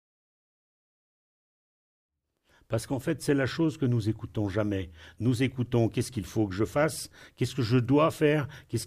s'assoit de se demander de quoi j'ai envie. Parce qu'en fait, c'est la chose que nous écoutons jamais. Nous écoutons qu'est-ce qu'il faut que je fasse, qu'est-ce que je dois faire, qu'est-ce